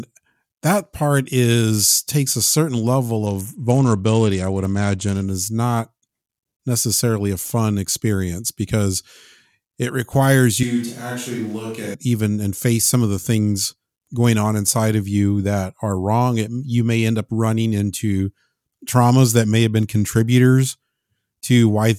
that part is takes a certain level of vulnerability i would imagine and is not necessarily a fun experience because it requires you to actually look at even and face some of the things going on inside of you that are wrong it, you may end up running into traumas that may have been contributors to why